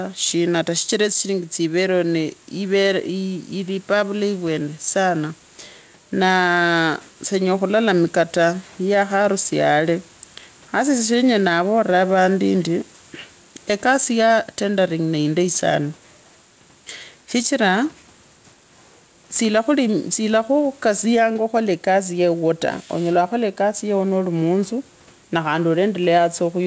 shina ta shichira etsishiringi tsivereo. nee ivvere ilipaa vulei uwene sana naa near senyela khulalamika ta ya kharusya yale. sasa esye shenyala navera avandu ndi ekasi ya tendering. niinda sana. shichira silaa khukazianga khukhole kasi yewuuwota onyela wakhola kazi yewuwo nolimunzu nakhandi olende leyenga khuira